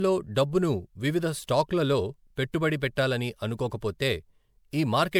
డబ్బును వివిధ స్టాక్లలో పెట్టుబడి పెట్టాలని అనుకోకపోతే, ఈ మార్కెట్లు